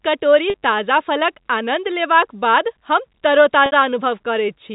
कटोरी ताजा फलक आनन्द लेबाक बाद हम तरोताजा अनुभव करैत छी।